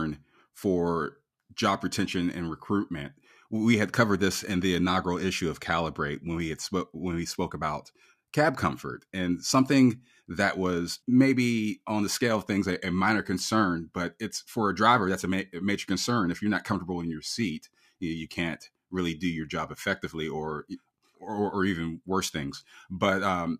for job retention and recruitment. We had covered this in the inaugural issue of Calibrate when we had sp- when we spoke about cab comfort and something that was maybe on the scale of things a, a minor concern, but it's for a driver that's a, ma- a major concern. If you're not comfortable in your seat, you, you can't really do your job effectively or or, or even worse things. But um,